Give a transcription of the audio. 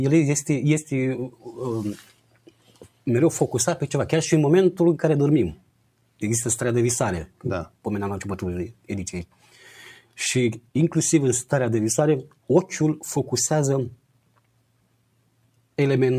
el este, este uh, uh mereu focusat pe ceva, chiar și în momentul în care dormim există starea de visare. Da. Pomeneam la începutul ediției. Și inclusiv în starea de visare, ochiul focusează elemente,